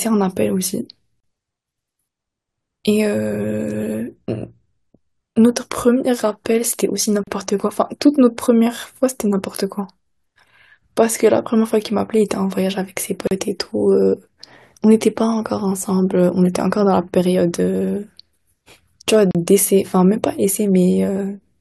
un appel aussi. Et euh, notre premier appel, c'était aussi n'importe quoi. Enfin, toute notre première fois, c'était n'importe quoi. Parce que la première fois qu'il m'appelait, il était en voyage avec ses potes et tout. euh, on n'était pas encore ensemble, on était encore dans la période. euh, tu vois, d'essai, enfin même pas essai, mais euh,